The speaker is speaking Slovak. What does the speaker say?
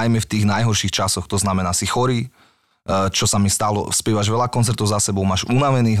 najmä v tých najhorších časoch. To znamená, si chorý, e, čo sa mi stalo, spievaš veľa koncertov za sebou, máš unavený